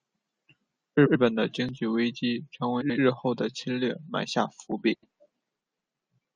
日本的经济危机成为日后的侵略埋下伏笔。